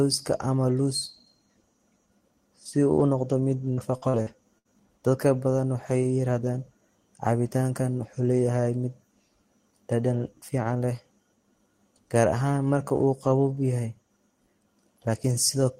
looska si uu unoqdo mid nafaqo leh dadka badan waxey yirahdaan cabitanka waxuu leyahy dadan ficanleh gaar ahan marka uu qabob yahay lakin sido